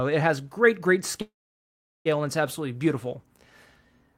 it has great, great scale, and it's absolutely beautiful.